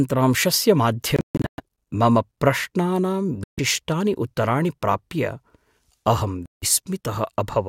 तन्त्रांशस्य माध्यमेन मम प्रश्नानां विशिष्टानि उत्तराणि प्राप्य अहं विस्मितः अभवम्।